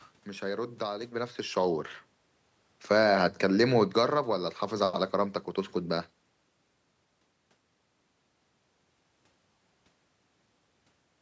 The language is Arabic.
مش هيرد عليك بنفس الشعور فهتكلمه وتجرب ولا تحافظ على كرامتك وتسكت بقى